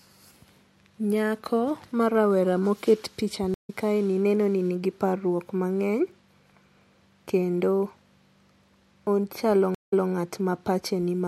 nyako ma rawera moket pichane kaeni neno ni nigi parruok mang'eny kendo ochalo ng'at mapache ni